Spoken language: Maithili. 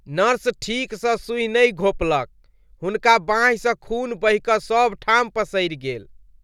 नर्स ठीकसँ सुई नहि घोंपलक, हुनका बाहिंसँ खून बहि कऽ सबठाम पसरि गेल।